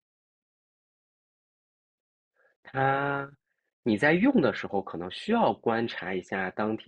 它，你在用的时候可能需要观察一下当天